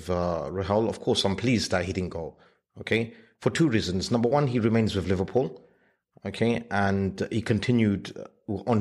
uh, Rahul, of course, I'm pleased that he didn't go. Okay. For two reasons. Number one, he remains with Liverpool. Okay. And he continued on